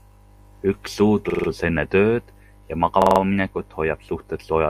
Üks suudlus enne tööd ja magamaminekut hoiab suhted soojad